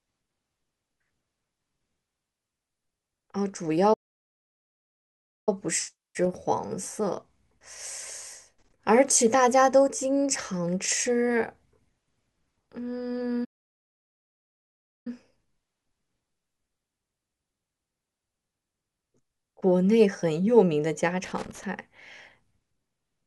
啊，主要不是是黄色，而且大家都经常吃，嗯，国内很有名的家常菜。